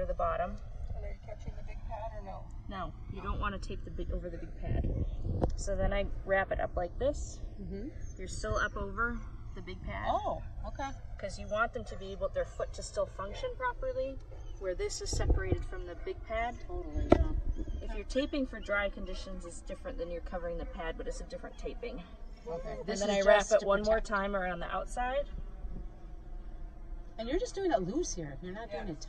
the bottom. And are you catching the big pad or no? No, you no. don't want to tape the big over the big pad. So then I wrap it up like this. Mm -hmm. You're still up over the big pad. Oh, okay. Because you want them to be able, their foot to still function properly, where this is separated from the big pad. Totally, yeah. If you're taping for dry conditions, it's different than you're covering the pad, but it's a different taping. Okay. This and then I wrap it one protect. more time around the outside. And you're just doing it loose here. You're not yeah. doing it